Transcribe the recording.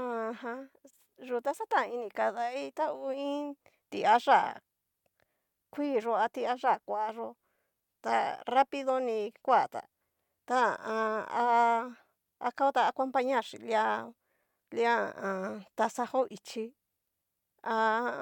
Ajan yu ta xatanini kadai tangu iin tiayá kui yo'o, a tiayá kua yo'o, ta rapidoni kuata, ta ha a an akaota acompañar xin lia, lia ha a an. taxajo ichí, ha a